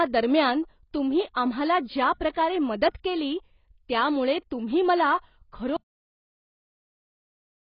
कार्यक्रमादरम्यान तुम्ही आम्हाला ज्या प्रकारे मदत केली त्यामुळे तुम्ही मला खरोखरच